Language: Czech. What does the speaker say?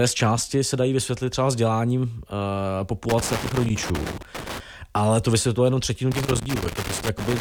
z části se dají vysvětlit třeba vzděláním uh, populace a těch rodičů. Ale to vysvětluje jenom třetinu těch rozdílů. Je to prostě jakoby